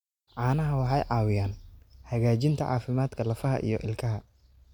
Caanaha waxay caawiyaan hagaajinta caafimaadka lafaha iyo ilkaha.